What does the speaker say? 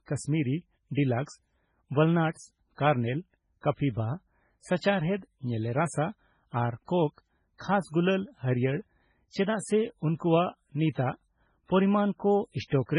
Kashmiri deluxe walnuts kernel, ᱠᱟᱯᱤᱵᱷᱟ ᱥᱟᱪᱟᱨᱦᱮᱫ ᱧᱮᱞᱮ ᱨᱟᱥᱟ ᱟᱨ ᱠᱚᱠ ᱠᱷᱟᱥ ᱜᱩᱞᱟᱹᱞ ᱦᱟᱲᱭᱟᱹᱨ ᱪᱮᱫᱟᱜ ᱥᱮ ᱩᱝᱠᱩᱣᱟᱜ ᱱᱤᱛᱟᱜ ᱯᱚᱨᱤᱢᱟᱱ ᱠᱚ ᱥᱴᱚᱠ